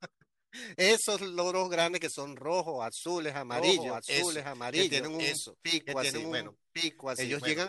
Esos loros grandes que son rojos, azules, amarillos, eso, que tienen un pico así. Bueno, ellos llegan